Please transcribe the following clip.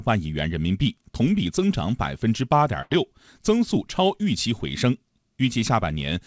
万亿元人民币，同比增长百分之八点六，增速超预期回升。预计下半年，